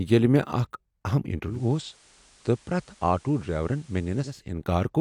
ییٚلہ مےٚ اکھ اہم انٹرویو اوس تہٕ پرٛیتھ آٹو ڈرٛیورن مےٚ ننس انکار